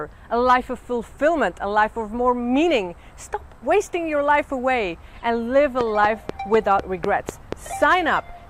a life of fulfillment, a life of more meaning. Stop wasting your life away and live a life without regrets. Sign up,